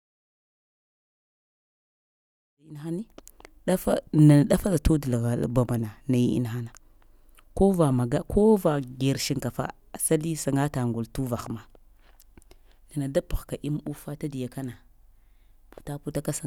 to neka inaha da da inahani ɗafa na dafa stodal ghla bamana naye inahana ko va nga kova gər shinkafa asli saŋgta gwol tuvagha ma na da phgka imufa tadiya kana puta-putaka